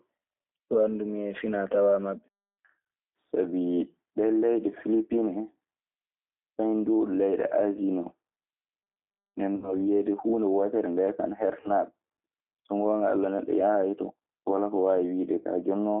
duu ana duumi e finaa tawaa maɓɓe. Sabi ɗee leyɗe Filipiin en, kañun duu leyɗe Aasi non. Nden wiyeede huunde wootere ndee kaa ana hertanaa ɓe. So ngoonga Alla neɗɗo yahaayi ton, walaa ko waawi wiide. Kaa jooni non